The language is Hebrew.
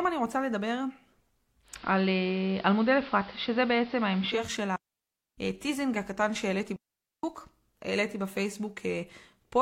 אני רוצה לדבר על, אה, על מודל אפרת, שזה בעצם ההמשך של הטיזינג הקטן שהעליתי בפייסבוק. העליתי בפייסבוק אה,